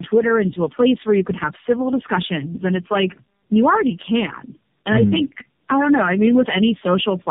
Twitter into a place where you can have civil discussions and it's like you already can. And mm I mm-hmm. think I don't know, I mean with any social